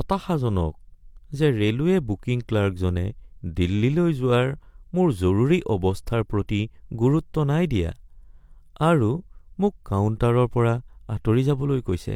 হতাশাজনক যে railway booking ক্লাৰ্কজনে দিল্লীলৈ যোৱাৰ মোৰ জৰুৰী অৱস্থাৰ প্ৰতি গুৰুত্ব নাই দিয়া আৰু মোক কাউণ্টাৰৰ পৰা আঁতৰি যাবলৈ কৈছে।